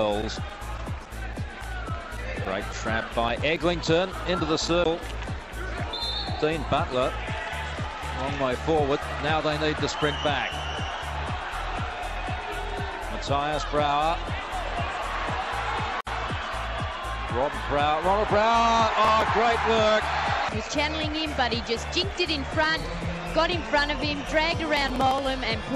Wells. Great trap by Eglington into the circle. Dean Butler, long way forward. Now they need to sprint back. Matthias Brouwer. Rob Brouwer, Ronald Brouwer, oh great work was channeling him, but he just jinked it in front, got in front of him, dragged around Mowlam and put